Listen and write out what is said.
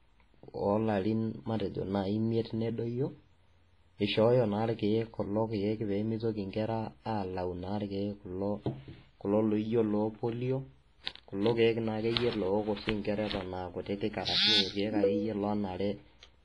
oo larin import nedoyio ishooyo irkeek pee melau nkera irkeek loo {polio} aashu kulo keek loonare